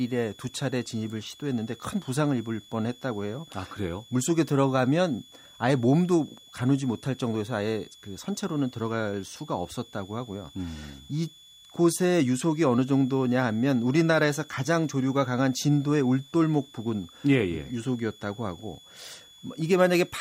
두 차례 진입을 시도했는데 큰 부상을 입을 뻔했다고 해요. 아 그래요? 물 속에 들어가면 아예 몸도 가누지 못할 정도에서 아예 그 선체로는 들어갈 수가 없었다고 하고요. 음. 이 곳에 유속이 어느 정도냐 하면 우리나라에서 가장 조류가 강한 진도의 울돌목 부근 예, 예. 유속이었다고 하고 이게 만약에